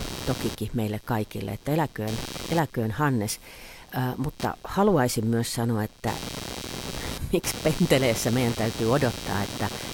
tokikin meille kaikille, että eläköön, eläköön Hannes. Äh, mutta haluaisin myös sanoa, että miksi penteleessä meidän täytyy odottaa, että